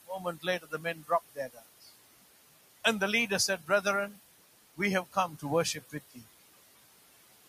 moment later, the men dropped their guns. And the leader said, Brethren, we have come to worship with you.